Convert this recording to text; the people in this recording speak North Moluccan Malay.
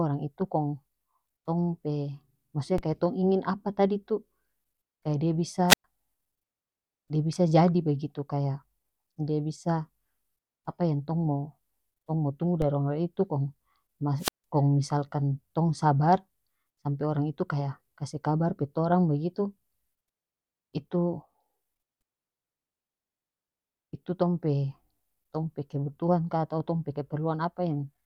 orang itu kong tong pe maksudnya kaya tong ingin apa tadi tu kaya dia bisa dia bisa jadi bagitu kaya dia bisa apa yang tong mo tunggu dari orang itu kong kong misalkan tong sabar sampe orang itu kaya kase kabar pe torang bagitu itu itu tong pe tong pe kebutuhan ka atau tong pe keperluan apa yang.